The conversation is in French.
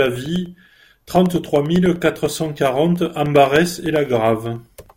la Vie, trente-trois mille quatre cent quarante Ambarès-et-Lagrave